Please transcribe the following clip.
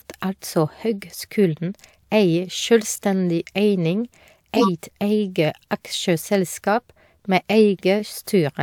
vert altså høgskulen ei sjølvstendig eining, eit eige aksjeselskap med eige styre.